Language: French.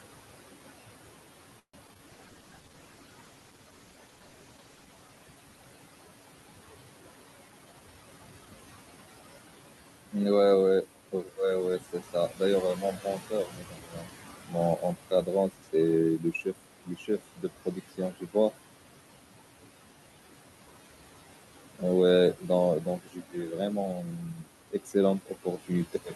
Ouais, ouais, ouais, ouais, c'est ça. D'ailleurs, euh, mon menteur, moi, genre, mon, mon encadrant, c'est le chef, le chef de production, tu vois? Euh, ouais, donc, donc j'ai vraiment une excellente opportunité pour